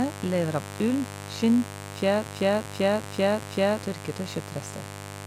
lever av ull , skinn, fjær tørkete kjøttrester.